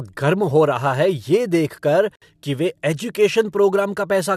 गर्म हो रहा है ये देख कर कि वे एजुकेशन प्रोग्राम का पैसा